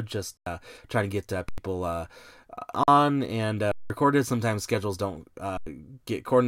Just uh, trying to get uh, people uh, on and recorded. Sometimes schedules don't get